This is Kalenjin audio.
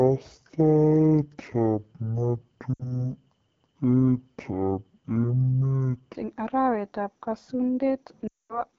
kabarastaet ab ngatuet ab emet en arawet ab Kipsunde